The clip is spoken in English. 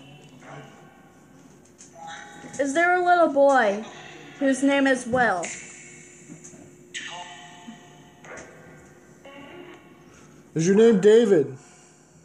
is there a little boy whose name is Will? Is your name David?